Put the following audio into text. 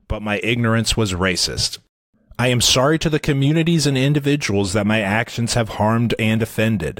but my ignorance was racist. I am sorry to the communities and individuals that my actions have harmed and offended.